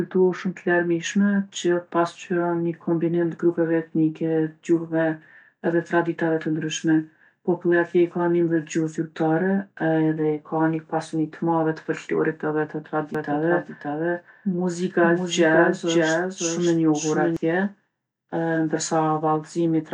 kulturë shumë t'larmishme, që pasqyron ni kombinim t'grupeve etnike, t'gjuhve edhe traditave të ndryshme. Populli atje i ka nimdhet gjuhë zyrtare edhe e ka ni pasuni t'madhe t'folklorit edhe të traditave. Muzika xhez është shumë e njohur atje, ndërsa vallzimi